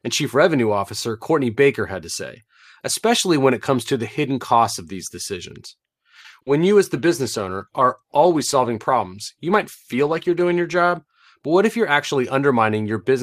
and Chief Revenue Officer Courtney Baker had to say, especially when it comes to the hidden costs of these decisions. When you, as the business owner, are always solving problems, you might feel like you're doing your job, but what if you're actually undermining your